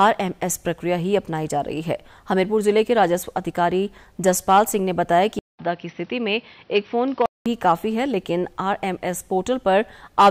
RMS प्रक्रिया ही अपनाई जा रही है हमीरपुर जिले के राजस्व अधिकारी जसपाल सिंह ने बताया कि आपदा की स्थिति में एक फ़ोन कॉल भी काफ़ी है लेकिन आरएमएस पोर्टल पर